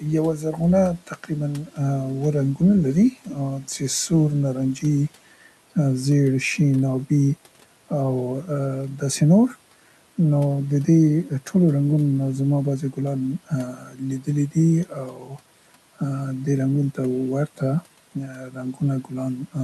یوه زرغونه تقریباً اووه رنګونه لري څې سور، نارنجي، زیړ، شین، ابي او ا داسې نور نو د دې ټولو رنګونو نه زما بعضې ګلان ا لیدلیي دي او دې رنګونه ته ورته رنګونه ګلان